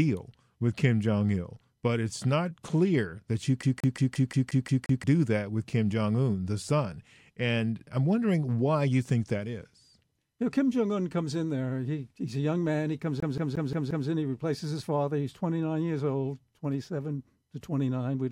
deal with Kim Jong il. But it's not clear that you can do that with Kim Jong un, the son. And I'm wondering why you think that is. You know, Kim Jong Un comes in there. He, he's a young man. He comes in. He replaces his father. He's 29 years old, 27, to 29. We